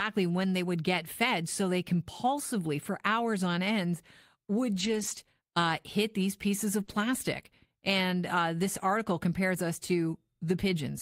exactly when they would get fed. So they compulsively, for hours on ends, would just uh, hit these pieces of plastic. And uh, this article compares us to the pigeons.